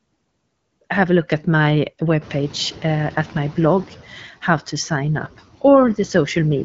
have a look at my webpage, uh, at my blog, how to sign up or the social media.